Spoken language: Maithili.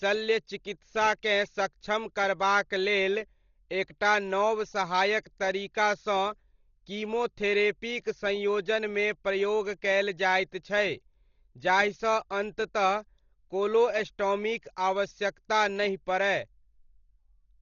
शल्य चिकित्साकेँ सक्षम करबाक लेल एकटा नव सहायक तरीकासँ कीमोथेरेपीक संयोजनमे प्रयोग कयल जाइत छै जाहिसँ अन्ततः कोलोस्टॉमीक आवश्यकता नहि पड़य।